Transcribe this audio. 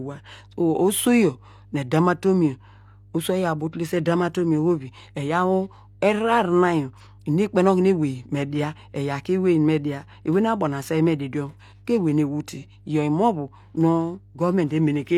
wuwa tubo oso yor nu edam atum yor, oso oyaw ubo otule se edam atum ma dor oho vi eyaw irhor na yor inu ikpen okunu ewey me dia eya kie ewey nu me dia, ewey nu abo nu aswei nu me di idiom, ku ewey nu ewute iyor imovu nu goment me menene ke